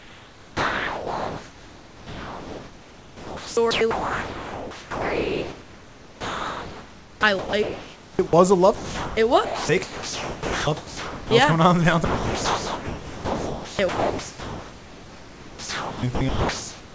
I loved, you know, the the whole storyline. I thought it was great. Um, I like. It was a love It was. They kept saying it. It's a love story. You know yeah. what's going on, on Valentine's Day? It's a love story, and it was a love story. It was. Yeah. So, anything else?